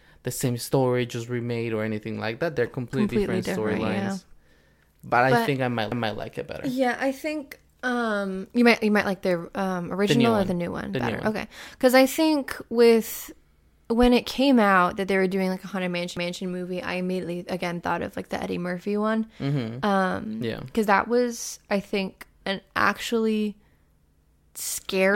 the same story, just remade or anything like that. They're completely, completely different storylines. Yeah but, but I think I might like it better. Yeah, I think um you might you might like um, the um original the or the new one the better. New one. Okay. Cuz I think with when it came out that they were doing like a haunted mansion movie, I immediately again thought of like the Eddie Murphy one. Mm-hmm. Um yeah. Cuz that was I think an actually scary